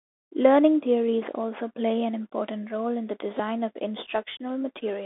Learning theories also play an important role in the design of instructional materials.